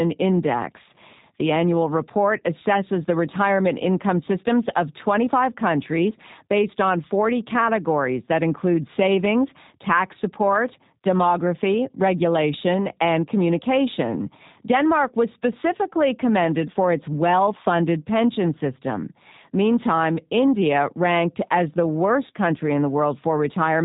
Index. The annual report assesses the retirement income systems of 25 countries based on 40 categories that include savings, tax support, demography, regulation, and communication. Denmark was specifically commended for its well funded pension system. Meantime, India ranked as the worst country in the world for retirement.